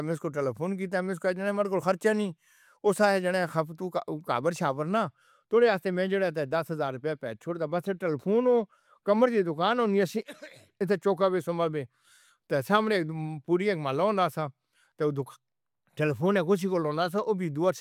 میں اُس نوں ٹیلیفون کیتا۔ میں نے کہا میرے خرچہ نہیں۔ اُس وقت تُوں خبر چھاپڑ نہ تھوڑے آندے میں جو دس ہزار روپے چھوڑدا بس ٹیلیفون کمرے دوکان وچ اِتنے چوکے اتے سوموار کو تاں سامنے پوری اک معلوم نہ سیا۔ تاں ٹیلیفون کسے نوں لینا سیا۔ او بھی دو